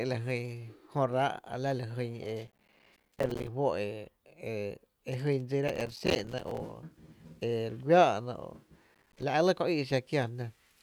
la jyn jö ráá’, a la la jyn e re lí fó’ e e jyn dsira e re xé’na o e re güáá’na, la’ lɇ köö í e xa kiáá jná,